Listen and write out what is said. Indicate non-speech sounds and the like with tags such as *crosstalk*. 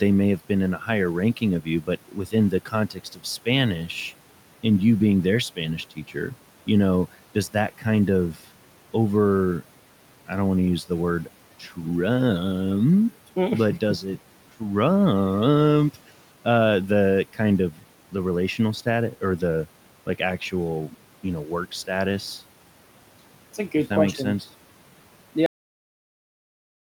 they may have been in a higher ranking of you, but within the context of Spanish and you being their Spanish teacher, you know, does that kind of over, I don't want to use the word Trump, *laughs* but does it Trump uh, the kind of the relational status or the like actual, you know, work status? It's a good question. That makes sense. Yeah,